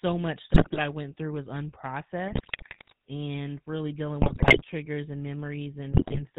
much stuff that I went through was unprocessed and really dealing with like triggers and memories and and stuff